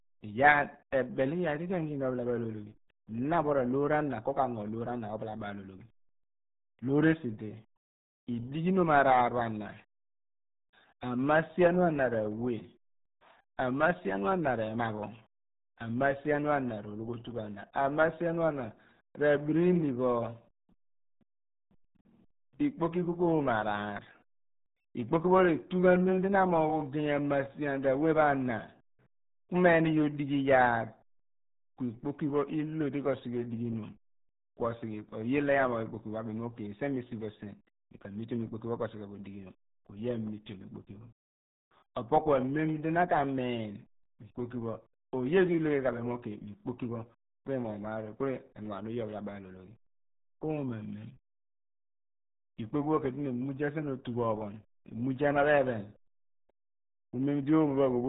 Iyar ebel iyar di ke ni aphalabal ologhi na pho ra loor ana ku ka angno loor ana ophalabal ologhi loor esi di idighi num araar pha ana ama sian pha na ra we ama sian pha na rema pho ama sian pha na ro loghotu pha na ama sian pha na ra birin pho ikpoki ku ko-omo eraraar ikpoki pho retu ghan mem di na amogh ogey amasian ra we pha na ku me nighe odighi iyaar ku ikpoki pho ilo di ko sighe odighi num ku osi ghi ipe oye lo amogh ikpoki pho abem mo oke sien me si bo sien mi ka mitiom ikpoki pho ko sighe bo odighinum oye amitiom ikpoki opo ku amen di na ka miin ikpoki pho oye di ulegheri ka bem oke mi ikpo pho ku imoogh maaro ku regno ghan oye ophalabal ologhi ko-omo amem ikpho ke tue ni emuza sien oto pho phon emuza ama pho ephen ku memdi omo pho awe pho